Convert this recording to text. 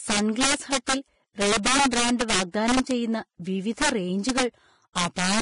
Sunglass ഹട്ടിൽ Ray Ban brand വാഗ്ദാനം ചെയ്യുന്ന വിവിധ റേഞ്ചുകൾ അപാരമാ.